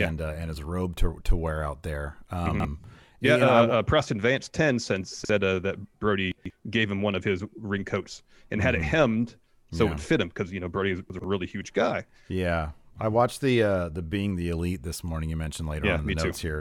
and yeah. uh, and his robe to to wear out there. Mm-hmm. Um, mm-hmm. Yeah, uh, uh, Preston Vance Ten said uh, that Brodie gave him one of his ring coats and had mm-hmm. it hemmed so it fit him because you know Brodie was, a really huge guy. Yeah. I watched the uh, the being the elite this morning. You mentioned later on in the notes too. here